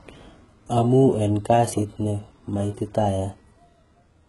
amun en kasaisanet ne maititayat